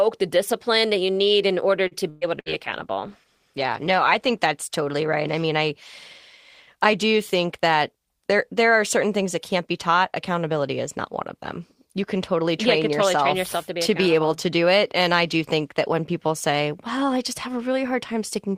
the discipline that you need in order to be able to be accountable. Yeah, no, I think that's totally right. I mean, I I do think that there there are certain things that can't be taught. Accountability is not one of them. You can totally train, yeah, can yourself, totally train yourself, to, be, to be able to do it. And I do think that when people say, "Well, I just have a really hard time sticking